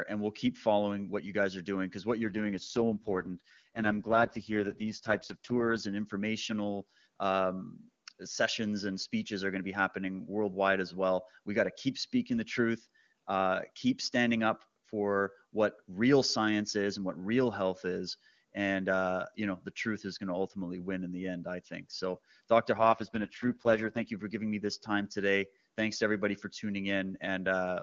and we'll keep following what you guys are doing because what you're doing is so important. And I'm glad to hear that these types of tours and informational um, sessions and speeches are going to be happening worldwide as well. We got to keep speaking the truth, uh, keep standing up for what real science is and what real health is. And, uh, you know, the truth is going to ultimately win in the end, I think. So, Dr. Hoffe, has been a true pleasure. Thank you for giving me this time today. Thanks to everybody for tuning in. And uh,